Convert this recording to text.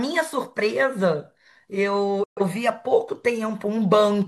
minha surpresa, eu, vi há pouco tempo um banco